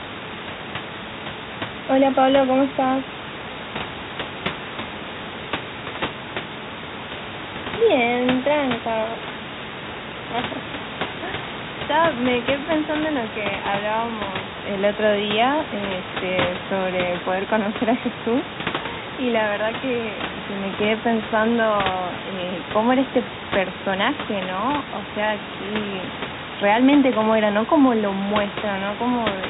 Hola Pablo, ¿cómo estás? Bien, tranca. Ta- me quedé pensando en lo que hablábamos el otro día, este, sobre poder conocer a Jesús. Y la verdad que, que me quedé pensando eh, cómo era este personaje, ¿no? O sea, que realmente cómo era, no como lo muestran, ¿no? Como